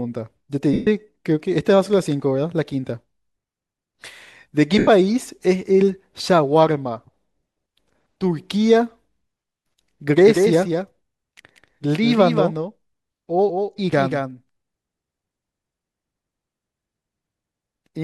pregunta. Yo te hice, creo que esta va a ser la cinco, ¿verdad? La quinta. ¿De qué país es el shawarma? Turquía, Grecia, Líbano o Irán.